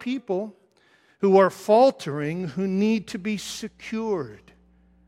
people who are faltering who need to be secured.